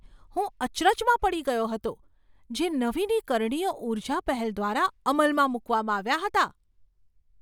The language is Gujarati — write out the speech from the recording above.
હું અચરજમાં પડી ગયો હતો, જે નવીનીકરણીય ઊર્જા પહેલ દ્વારા અમલમાં મૂકવામાં આવ્યાં હતાં.